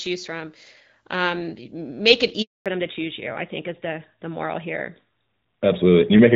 choose from. Um, make it for them to choose you, I think is the, the moral here. Absolutely. You make a